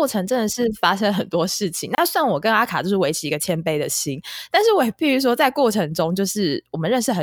程真的是发生很多事情。那算我跟阿卡就是维持一个谦卑的心，但是我譬如说在过程中，就是我们认识很